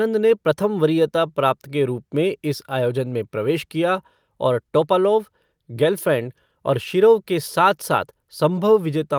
ने प्रथम वरीयता प्राप्त के रूप में इस आयोजन में प्रवेश किया और टोपालोव, गेलफ़ैंड और शिरोव के साथ साथ संभव विजेताओं